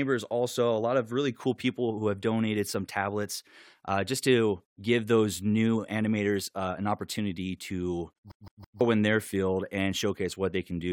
Chambers also, a lot of really cool people who have donated some tablets uh, just to give those new animators uh, an opportunity to grow in their field and showcase what they can